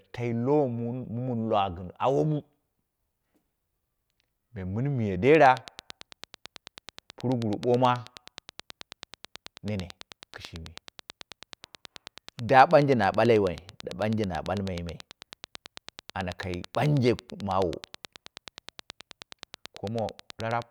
tai lo mɨ mɨn lwa gɨn awoma, gɨn mɨn miya dera proguru boma nene kɨshimi, da banje na bulaime, da banje nu balamaime, ana kai banje mawo, lumewo rarab,